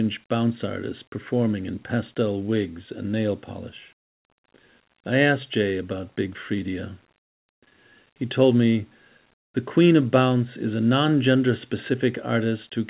inch bounce artist performing in pastel wigs and nail polish. I asked Jay about Big Freedia. He told me the Queen of Bounce is a non gender specific artist who